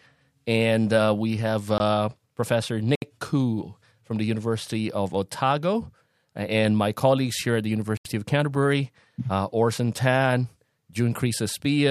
and uh, we have uh, Professor Nick Khoo from the University of Otago, and my colleagues here at the University of Canterbury, Orson Tan, June Creesa Spia,